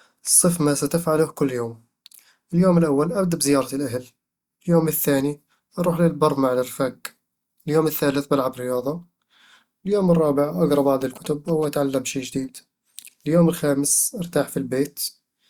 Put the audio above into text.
صِف ما ستفعله كل يوم اليوم الأول: أبدأ بزيارة الأهل اليوم الثاني: أروح للبر مع الرفاق اليوم الثالث: بلعب رياضة اليوم الرابع: أقرأ بعض الكتب أو أتعلم شي جديد اليوم الخامس: أرتاح في البيت